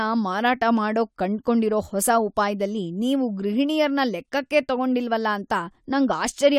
ಮಾರಾಟ ಮಾಡೋಕ್‌ ಕಂಡ್ಕೊಂಡಿರೋ ಹೊಸ ಉಪಾಯ್ದಲ್ಲಿ ನೀವು ಗೃಹಿಣಿಯರ್ನ ಲೆಕ್ಕಕ್ಕೇ ತಗೊಂಡಿಲ್ವಲ ಅಂತ ನಂಗ್ ಆಶ್ಚರ್ಯ